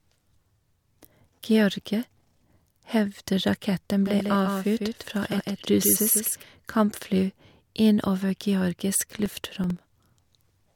Georgia hevder raketten ble avfyrt fra et russisk kampfly inne over georgisk luftrom.